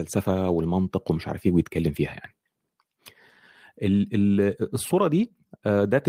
الفلسفه والمنطق ومش عارف ايه ويتكلم فيها يعني الصوره دي ده